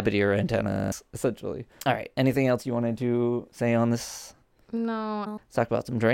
ear antennas, essentially. All right. Anything else you wanted to say on this? No. Let's talk about some